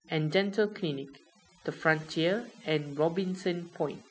and Dental Clinic the Frontier and Robinson Point